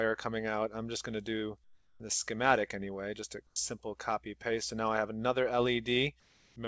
coming out I'm just gonna do the schematic anyway just a simple copy paste so now I have another LED